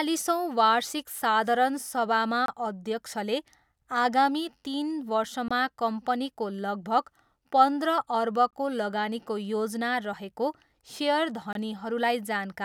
उन्चालिसौँ वार्षिक साधारण सभामा अध्यक्षले आगामी तिन वर्षमा कम्पनीको लगभग पन्ध्र अर्बको लगानीको योजना रहेको सेयरधनीहरूलाई जानकारी